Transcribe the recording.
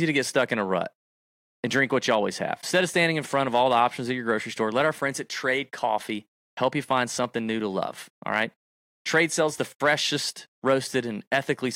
to get stuck in a rut and drink what you always have. Instead of standing in front of all the options at your grocery store, let our friends at Trade Coffee help you find something new to love. All right. Trade sells the freshest roasted and ethically